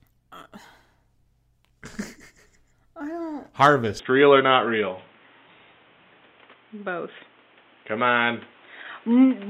Uh. I don't. Harvest, real or not real? Both. Come on.